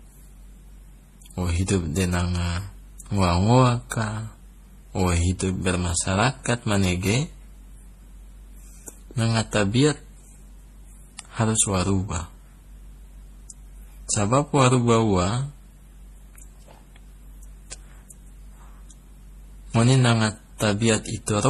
wo hidup de nanga ngowa ngowaka, wo hidup bermasyarakat manege nanga tabiat harus wa rubah, sabab wa rubah ua ngone nanga tabiat i torou